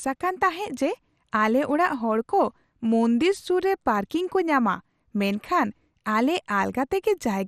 ᱟᱠᱟᱱ ᱛᱟᱦᱮᱸᱜ ᱡᱮ ᱟᱞᱮ ᱚᱲᱟᱜ ᱦᱚᱲᱠᱚ ᱢᱚᱱᱫᱤᱨ ᱥᱩᱨ ᱨᱮ ᱯᱟᱨᱠᱤᱝ ᱠᱚ ᱧᱟᱢᱟ, ᱢᱮᱱᱠᱷᱟᱱ ᱟᱞᱮ ᱟᱞᱜᱟ ᱛᱮᱜᱮ ᱡᱟᱭᱜᱟ